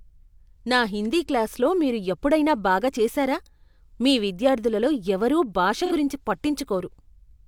నా హిందీ క్లాస్లో మీరు ఎప్పుడైనా బాగా చేశారా? మీ విద్యార్థులలో ఎవరూ భాష గురించి పట్టించుకోరు.